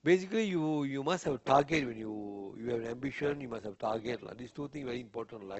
basically you you must have a target when you you have the ambition you must have target lah these two things very important in